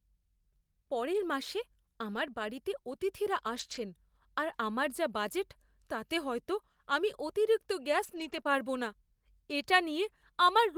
পরের মাসে আমার বাড়িতে অতিথিরা আসছেন আর আমার যা বাজেট তাতে হয়তো আমি অতিরিক্ত গ্যাস নিতে পারব না। এটা নিয়ে আমার